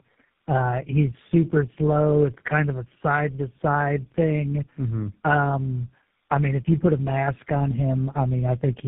Uh, he's super slow. It's kind of a side to side thing. Mm-hmm. Um, I mean, if you put a mask on him, I mean, I think